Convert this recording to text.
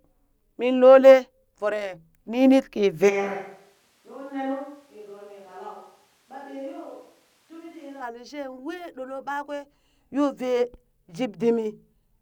min loolee voro ninit kii veree nu nenu mii ɗor mi kalau ɓaa ɓee yoo tumi ti yela lishee wee ɗolo ɓakwee yoo vee jib dimi